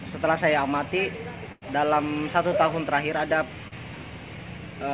setelah saya amati dalam satu tahun terakhir ada